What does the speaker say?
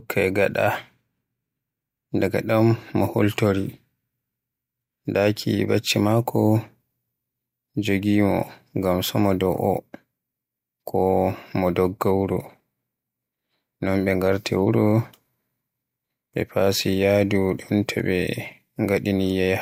tokka gaɗa, daga ɗon mo holtori. Daaki bacci maakko jongi mo ngam so mo do'o ko mo dogga wuro. Non no ɓe ngarti wuro ɓe fasi yahdu ɗon to ɓe ngadi niyya